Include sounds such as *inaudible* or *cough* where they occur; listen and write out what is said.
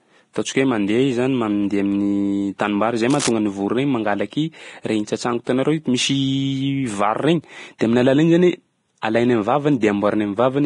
ataontsika hoe mandeha i zany mandeha amin'ny tanimbary, zay mahatonga an'ny voro regny mangalaky regny tsatsagno. Hitanareo misy *hesitation* vary regny de amin'ny alalan'iny zany alainy am'vavany de amboariny am'vavany